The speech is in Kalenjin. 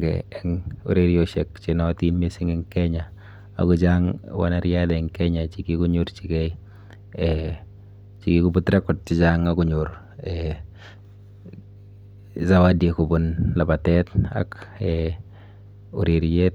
en orerioshek che noyotin en Kenya, ak ko chang wanariadha en Kenya chekikonyorchikee chekikobut record chechang ak konyor zawadi kobun labatet ak oreriet